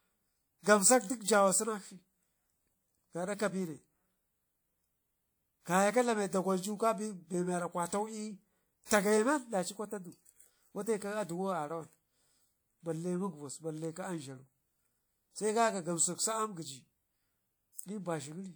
gamsak gid jawasu nakshi gadda kabene, kaya kwa dlame dagwanju kabe be wara kwatau taka kayi men daci kwatadu wate kə adugu wun arawan balle mugubuz belle kə amgharu se keƙe gimsek sa amma giji l'mazhi gəri